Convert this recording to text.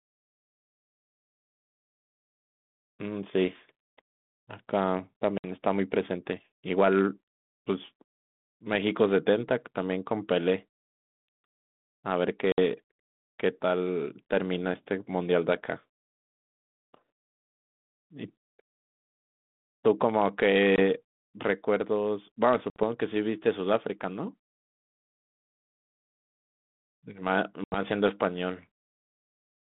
Mm, sí, acá también está muy presente. Igual, pues México setenta, que también con Pelé. A ver qué, qué tal termina este mundial de acá. Y tú como que recuerdos, bueno, supongo que sí viste Sudáfrica, ¿no? Má- Más, siendo español.